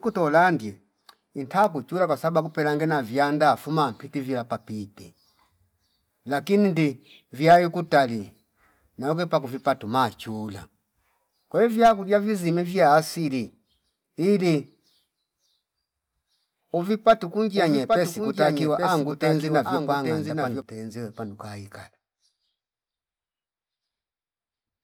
ikutolandie intagu chula kwasababu pela ngena viyanda afuma mpiti viya papipe lakini ndi viya ikutali nayokwe pakuvipa tumachula kwe viyakulia visime vya asili ili uvipatu kunjia nyepesi kutakiwa angutenzi navio panganda panu tenziwe panu kaika kali